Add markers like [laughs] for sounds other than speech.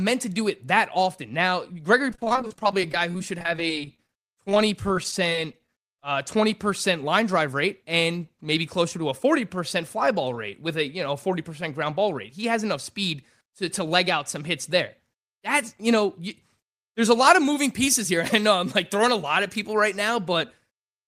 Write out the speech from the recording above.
meant to do it that often. Now, Gregory Polanco is probably a guy who should have a 20% uh, 20% line drive rate and maybe closer to a 40% fly ball rate with a you know 40% ground ball rate. He has enough speed to, to leg out some hits there. That's you know you, there's a lot of moving pieces here. [laughs] I know I'm like throwing a lot at people right now, but